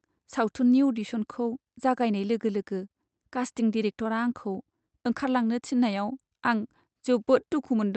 सावथुननि अडिसनखौ जागायनाय लोगो लोगो कास्टिं डिरेक्ट'रआ आंखौ ओंखार लांनो थिन्नायाव आं जोबोद दुखु